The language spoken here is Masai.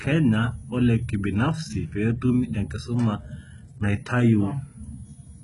Kenya olekibinafsi peetumi enkisuma natiu